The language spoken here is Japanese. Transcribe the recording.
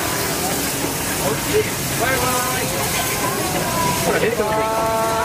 出てくる。